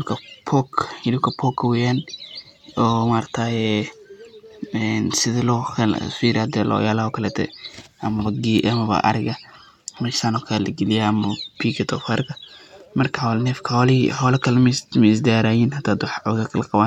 hilibka [pork]weeyan, sidha laayadaha oo kaleete amaba ariga meeshan camal waa lagaliyaa meeshooda